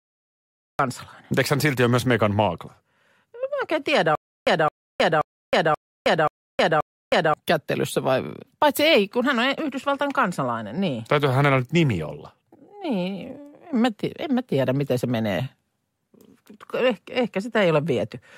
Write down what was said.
kansalainen. Eikö hän silti ole myös Meghan Markle? Mä oikein tiedä, kättelyssä vai, paitsi ei, kun hän on Yhdysvaltain kansalainen, niin. Täytyy hänellä nyt nimi olla. Niin, mä, en mä tiedä, miten se menee. Eh, ehkä sitä ei ole viety.